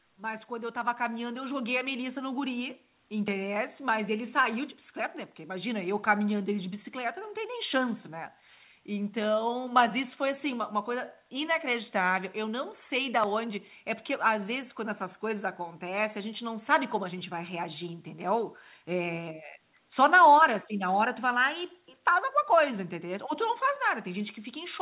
Mas quando eu tava caminhando, eu joguei a Melissa no guri, interesse, mas ele saiu de bicicleta, né? Porque imagina, eu caminhando ele de bicicleta, não tem nem chance, né? Então, mas isso foi assim, uma, uma coisa inacreditável. Eu não sei da onde. É porque às vezes, quando essas coisas acontecem, a gente não sabe como a gente vai reagir, entendeu? É, Só na hora, assim, na hora tu vai lá e, e faz alguma coisa, entendeu? Ou tu não faz nada, tem gente que fica em